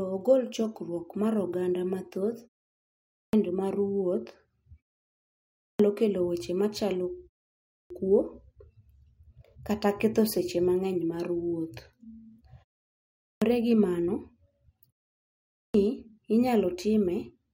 ogol chokruok mar oganda mathoth stend mar wuoth, kelo weche machalo kwo kata ketho seche mang'eny mar wuoth. Kopogore gi mano, inyalo time